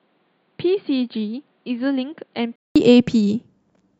P C G E Z Link and P A P